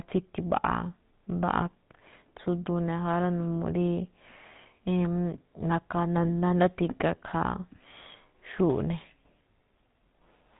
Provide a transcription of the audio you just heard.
tsíti mbaꞌa, mbaꞌa tsu̱du̱u̱ ne̱ ja rá. N uu rí nandáti̱ga̱ ikhaa xu̱u̱ꞌ ne̱.